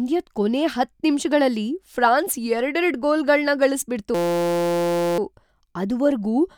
ಪಂದ್ಯದ್ ಕೊನೇ ಹತ್ತ್ ನಿಮ್ಷಗಳಲ್ಲಿ ಫ್ರಾನ್ಸ್ ಎರಡೆರಡ್ ಗೋಲ್‌ಗಳ್ನ ಗಳಿಸ್ಬಿಡ್ತು! ಅದುವರ್ಗೂ